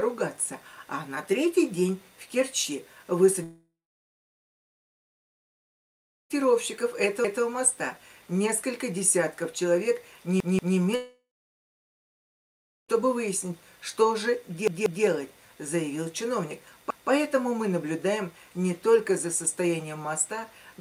поругаться. А на третий день в Керчи высадилась проектировщиков этого моста. Несколько десятков человек немедленно чтобы выяснить, что же делать заявил чиновник. Поэтому мы наблюдаем не только за состоянием моста,